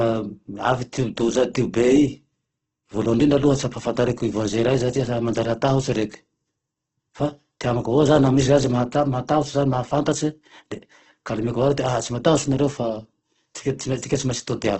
ka avy tio-doza, tio bey, voalohan'indrindra tsy ampahafantariko voaiazera ay fa manjary hatahotsy reke, fa ty amako avao zane laha misy raha mahatahitsy zay mahafantatse le kalimeko avao ty aha, tsy matahotsy nareo fa tika tsy maintsy tody